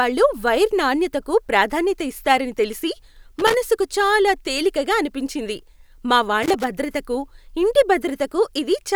వాళ్ళు వైర్ నాణ్యతకు ప్రాధాన్యత ఇస్తారని తెలిసి మనసుకు చాలా తేలికగా అనిపించింది. మా వాళ్ళ భద్రతకు, ఇంటి భద్రతకు ఇది